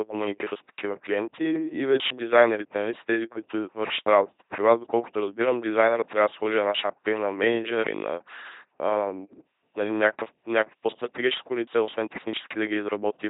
комуникира с такива клиенти и вече дизайнерите нали, са тези, които вършат работата. При вас, доколкото разбирам, дизайнера трябва да сложи една шапка и на менеджер, и на а, нали, някакъв, някакво по-стратегическо лице, освен технически да ги изработи,